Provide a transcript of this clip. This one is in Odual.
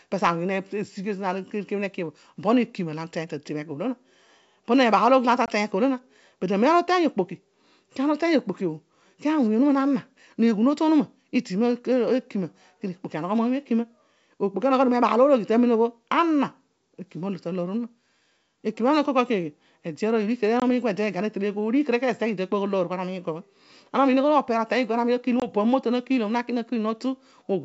bon ebaalologhi la ana tateiy ekana ōolo na. But amem la ana uteiy okpoki ka awuiy onuma na na neghunotu onuma idi nekima. Okpoki onoghodio mebaalologhi tamem lo ana ekima olo. aroiy netele kua bho odigh kere kere arazegh idi taloor ō anamiin kua bhō. Ana omiin ughol opeer na kiilom oba motto na kiilom na ki na kiilom natu, oogh